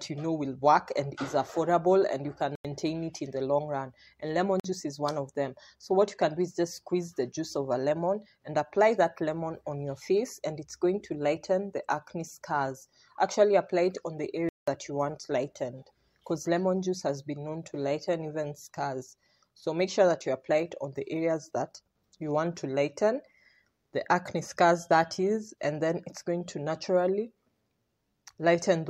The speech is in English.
you know will work and is affordable and you can maintain it in the long run. And lemon juice is one of them. So what you can do is just squeeze the juice of a lemon and apply that lemon on your face and it's going to lighten the acne scars. Actually apply it on the area that you want lightened because lemon juice has been known to lighten even scars. So make sure that you apply it on the areas that you want to lighten, the acne scars that is, and then it's going to naturally lighten